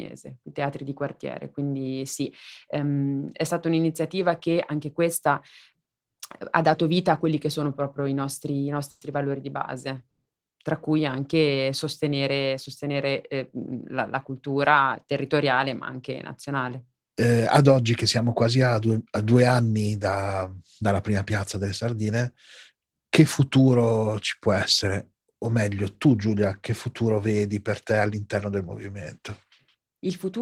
bolognese, i teatri di quartiere. Quindi sì, ehm, è stata un'iniziativa che anche questa ehm, ha dato vita a quelli che sono proprio i nostri, i nostri valori di base tra cui anche sostenere, sostenere eh, la, la, cultura territoriale ma anche nazionale. Eh, ad oggi che siamo quasi a due, a due anni da, dalla prima piazza delle sardine, che futuro ci può essere? O meglio, tu Giulia, che futuro vedi per te all'interno del movimento? Il